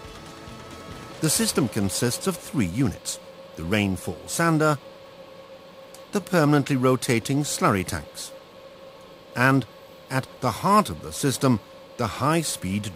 The system consists of three units, the rainfall sander, the permanently rotating slurry tanks, and, at the heart of the system, the high-speed